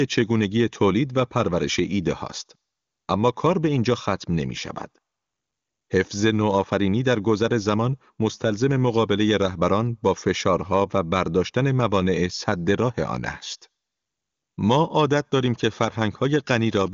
چگونگی تولید و پرورش ایده هاست. اما کار به اینجا ختم نمی شود. حفظ نوآفرینی در گذر زمان مستلزم مقابله رهبران با فشارها و برداشتن موانع صد راه آن است. ما عادت داریم که فرهنگ های غنی را به